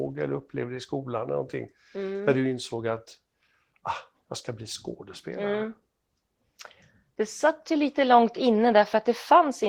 eller upplevde i skolan? Eller någonting, mm. Där du insåg att ah, jag ska bli skådespelare. Mm. Det satt ju lite långt inne därför att det fanns